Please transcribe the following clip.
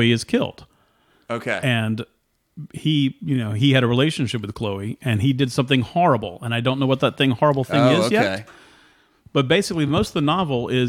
is killed. Okay. And he you know he had a relationship with Chloe and he did something horrible and I don't know what that thing horrible thing oh, is okay. yet. But basically most of the novel is